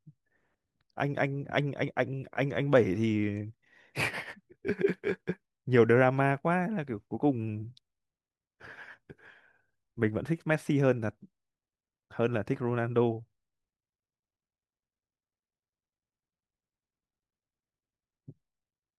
anh anh anh anh anh anh anh bảy thì nhiều drama quá là kiểu cuối cùng mình vẫn thích Messi hơn là hơn là thích Ronaldo